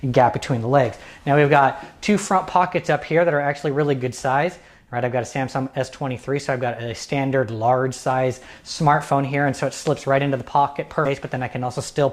a gap between the legs. Now we've got two front pockets up here that are actually really good size right? I've got a Samsung S23, so I've got a standard large size smartphone here, and so it slips right into the pocket perfectly. space, but then I can also still